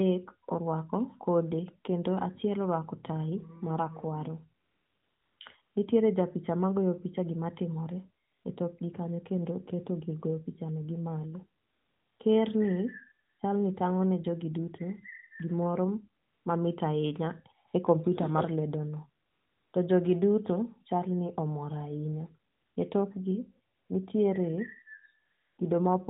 adek orwako kode kendo achiel orwako tai marakwaro. Nitiere ja picha magoyo picha gima timore e tokgi kanyo kendo keto gir goyo picha no gi mako ker ni chal ni tang'o ne jogi duto gimoro ma mit ahinya komputa mar lwedo no. To jogi duto chal ni omor ahinya etokgi nitiere kido ma